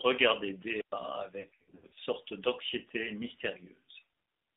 regardait Dea avec une sorte d’anxiété mystérieuse.